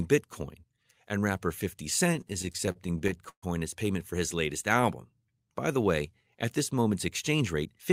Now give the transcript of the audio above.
Bitcoin, and rapper 50 Cent is accepting Bitcoin as payment for his latest album. By the way, at this moment's exchange rate, 50